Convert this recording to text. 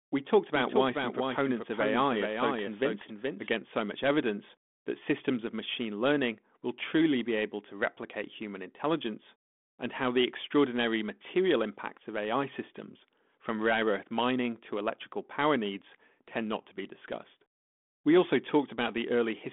We talked about why some proponents of AI are so convinced, against so much evidence, that systems of machine learning will truly be able to replicate human intelligence, and how the extraordinary material impacts of AI systems from rare earth mining to electrical power needs, tend not to be discussed. We also talked about the early